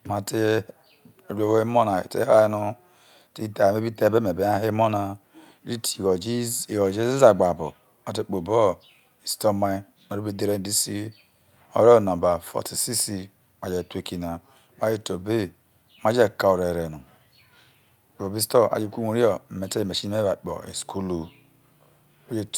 ma te ru emo̱ na te̱te no̱ no aye me̱ be ha the e̱be̱ nayo̱ me̱be ho̱ emo̱na rite igho̱jo̱ ezeza gbabo̱ma te kpobo istomai no̱ o̱rrọ obo̱ edhere ndc no̱ o̱rro̱ nomba ipbaje̱ thueki na inaje te obei maje̱ kai orereno rouie isto̱ aje kuiwurai ho̱ mete̱ rro̱ machine me̱ woae̱ kpoho isukulu ojete